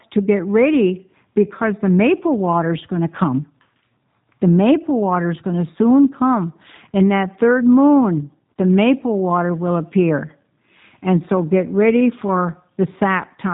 to get ready because the maple water is going to come. The maple water is going to soon come. In that third moon, the maple water will appear. And so get ready for the sap